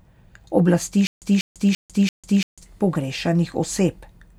Oblasti pogrešanih oseb.